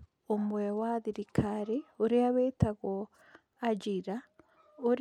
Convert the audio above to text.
ũmwe wa thirikari ũrĩa wĩtagwo Ajira,